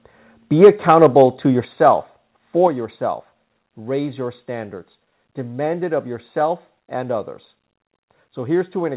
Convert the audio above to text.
Be accountable to yourself, for yourself. Raise your standards. Demand it of yourself and others. So here's to an